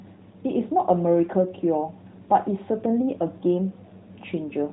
it is no America cure but it's certainly a game changer